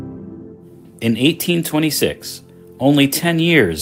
In 1826, only 10 years